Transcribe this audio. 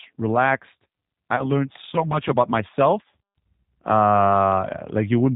relaxed, I learned so much about myself uh, like you wouldn't